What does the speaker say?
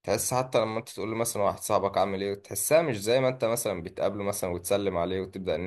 تحس حتى لما انت تقول له مثلا واحد صاحبك عامل ايه تحسها مش زي ما انت مثلا بتقابله مثلا وتسلم عليه وتبدا ان